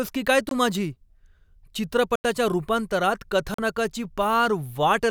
की काय तू माझी? चित्रपटाच्या रूपांतरात कथानकाची पार वाट